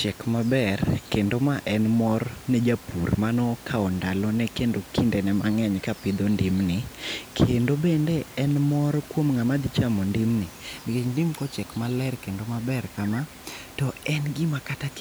ochiek maber kendo ma en mor ne japur manokao ndalone kendo kindene mangeny kapidho ndim ni, kendo bende en mor kuom ng'ama dhi chamo ndim ni nikech ndim kochiek maler kendo maber kama toen gima kata